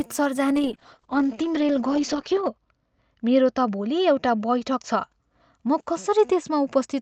अमृतसर जाने अन्तिम रेल गइसक्यो? मेरो त भोलि एउटा बैठक छ, म कसरी त्यसमा उपस्थित